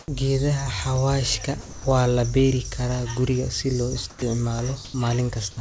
Geedaha xawaashka waa la beeri karaa guriga si loo isticmaalo maalin kasta.